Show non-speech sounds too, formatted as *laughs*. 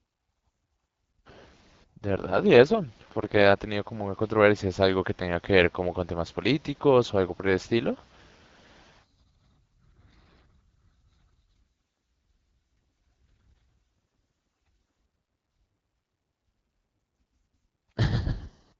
De verdad, y eso, porque ha tenido como una controversia, es algo que tenga que ver como con temas políticos o algo por el estilo. *laughs*